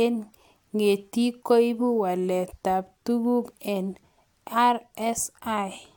en ng'etik koibu waletab tekutik en RS1